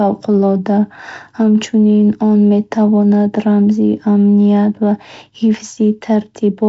фавқулода. Хачунин, он метавонад рамзи амният ва ҳифзи тартибот